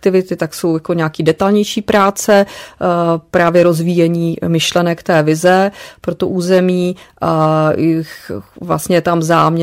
aktivity, tak jsou jako nějaký detalnější práce, eh, právě rozvíjení myšlenek té vize pro to území. a eh, Vlastně tam záměr